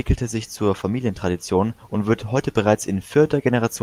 entwickelte sich zur Familientradition und wird heute bereits in vierter Generation